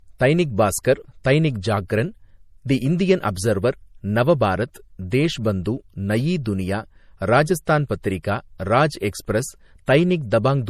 Dainik Bhaskar, Dainik Jagran, the Indian Observer, Nav Bharat, Deshbandhu, Nai Duniya, Rajasthan Patrika, Raj Express, Dainik Dabangg